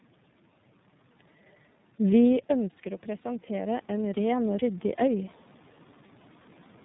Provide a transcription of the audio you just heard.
- Vi ønsker å presentere en ren og ryddig øy.